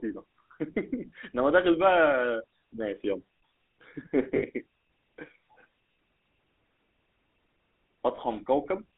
بصيله انما داخل بقى ماشي يلا اضخم كوكب